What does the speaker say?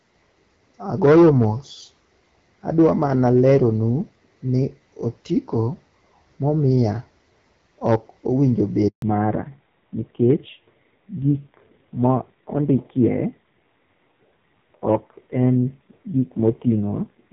Agoyo mos adwa mana lero nu ni otiko momiya ok owinjo bed mara nikech gik mondikie ok en gik moting'o